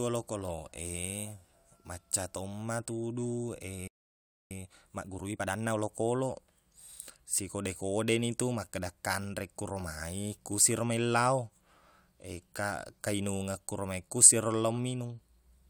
olokkoloq e, macca tomma tudu maggurui padanna olokkoloq. Sikode-kodeni tu makkade kanre koro mai, kusiro meillao. Ka- kainungeng koro, mekkusiro lo minung.